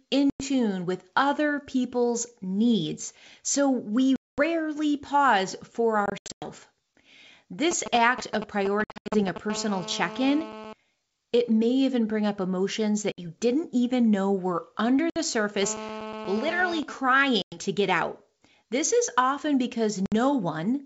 in tune with other people's needs. So we rarely pause for ourselves. This act of prioritizing a personal check in, it may even bring up emotions that you didn't even know were under the surface, literally crying to get out. This is often because no one,